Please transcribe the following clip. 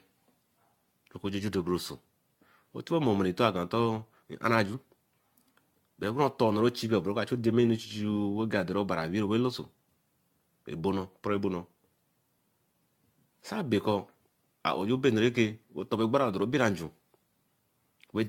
oko-jiji dor boroso otiwomotinwa ntor anaju ngere otor ra chin gbe oka chu demenu chuchueew agwan obari awiru loso ebono opere bono. Sabekor aowe bey kone oton bey bira nju wa